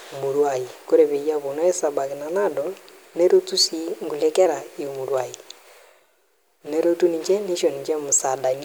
murua hai kore paaponu haisabaki nanu adol neretu sii nkule kera eeh murua,i neretu niche nesho ninche musadani